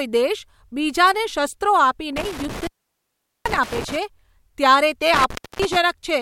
દેશ બીજાને શસ્ત્રો આપીને છે, ત્યારે તે આપત્તિજનક છે.